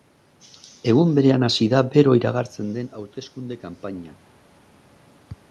Egun berean hasi da bero iragartzen den hauteskunde kanpaina.